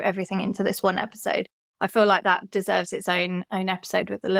everything into this one episode. I feel like that deserves its own own episode with a